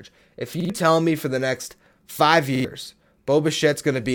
If you tell me for the next five years Bo Bichette's going to be